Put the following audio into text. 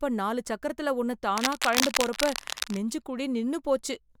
நாலு சக்கரத்துல ஒன்னு தானா கழண்டு போறப்ப, நெஞ்சுக்குழி நின்னு போச்சு.